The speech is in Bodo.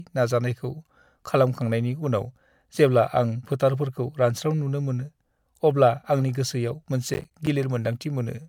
नाजानायखौ खालामखांनायनि उनाव जेब्ला आं फोथारफोरखौ रानस्राव नुनो मोनो, अब्ला आंनि गोसोयाव मोनसे गिलिर मोनदांथि मोनो।